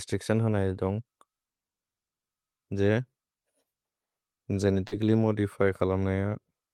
Restriction थन्ग। जैय जैय गेनेतिचल्ल्य् मोदिफिएद् कलम् नैव